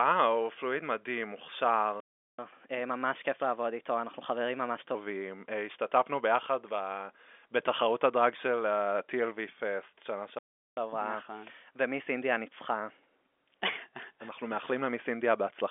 וואו, פלואיד מדהים, מוכשר, אה, ממש כיף לעבוד איתו, אנחנו חברים ממש טובים. השתתפנו ביחד ב, בתחרות הדרג של ה-TLV פסט שנה שעברה, נכון. ומיס אינדיה ניצחה. אנחנו מאחלים למיס אינדיה בהצלחה.